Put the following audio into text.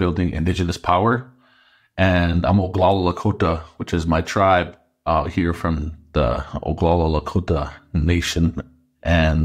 building indigenous power. And I'm Oglala Lakota, which is my tribe out uh, here from the Oglala Lakota Nation and